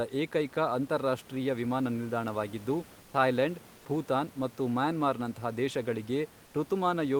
ಏಕೈಕ ಅಂತಾರಾಷ್ಟ್ರೀಯ ವಿಮಾನ ನಿಲ್ದಾಣವಾಗಿದ್ದು, ಥಾಯ್ಲೆಂಡ್, ಭೂತಾನ್ ಮತ್ತು ಮ್ಯಾನ್ಮಾರ್ನಂತಹ ದೇಶಗಳಿಗೆ ಋತುಮಾನಯೋಗ್ಯವಾದ